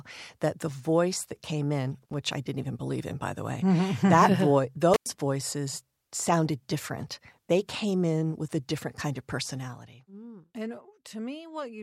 that the voice that came in, which I didn't even believe in by the way, that voice those voices sounded different. They came in with a different kind of personality. Mm. And oh, to me, what you